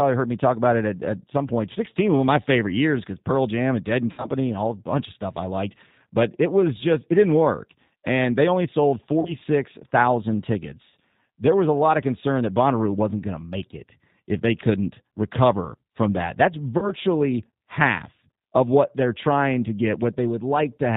probably heard me talk about it at, at some point. 16 was one of my favorite years because Pearl Jam and Dead and Company and a bunch of stuff I liked. But it was just, it didn't work. And they only sold 46,000 tickets. There was a lot of concern that Bonnaroo wasn't going to make it if they couldn't recover from that. That's virtually half of what they're trying to get, what they would like to